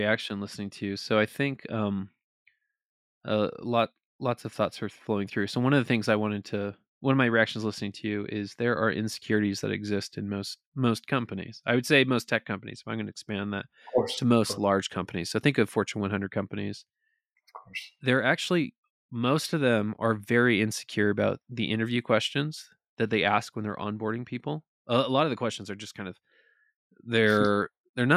reaction listening to you. So I think um, a lot lots of thoughts are flowing through. So one of the things I wanted to one of my reactions listening to you is there are insecurities that exist in most most companies. I would say most tech companies. If I'm going to expand that course, to most large companies, so think of Fortune 100 companies. Of course, they're actually most of them are very insecure about the interview questions that they ask when they're onboarding people. A, a lot of the questions are just kind of they're they're